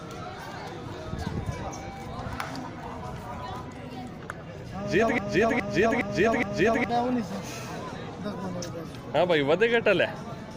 گئے ہاں بھائی ودے گی ٹل ہے